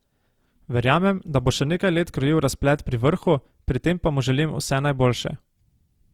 Verjamem, da bo še nekaj let krojil razplet pri vrhu, pri tem pa mu želim vse najboljše.